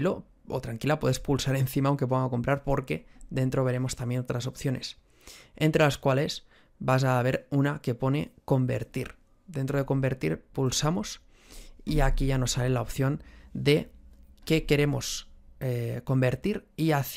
o tranquila puedes pulsar encima aunque ponga comprar porque dentro veremos también otras opciones, entre las cuales vas a ver una que pone convertir. Dentro de convertir pulsamos y aquí ya nos sale la opción de qué queremos eh, convertir y hacia